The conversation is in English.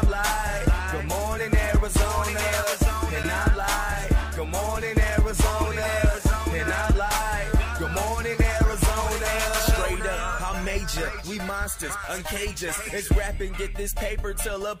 monsters, uncages. It's rapping, get this paper till a